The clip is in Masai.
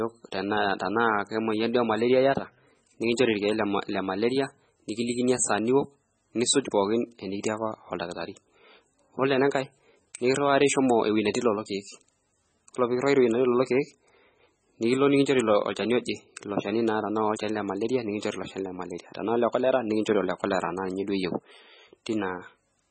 kemoyian duo ee[csm]malaria eyata nikinjori irkeek lee malaria nkilikini esaa niwok nisuj pookin enikiyiaka oldakitarii yiolo enkae niriwari ahomo enetii lelo keek ore pee kiriwari ehomo enetii lelo keek nilo nikinjori olchani ojee elo Shani naa tenaa ole malaria nikinjori naa tenaa ole cholera nikichori elo Shani